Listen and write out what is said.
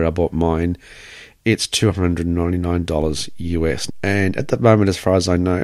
I bought mine, it's $299 US. And at the moment, as far as I know,